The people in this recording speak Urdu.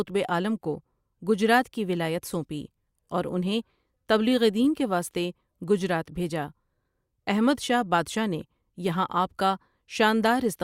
قطبِ عالم کو گجرات کی وِلایت سونپی اور انہیں تبلیغِ دین کے واسطے گجرات بھیجا احمد شاہ بادشاہ نے یہاں آپ کا شاندار